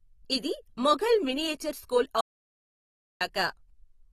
ఇది Mughal miniature school శాఖ.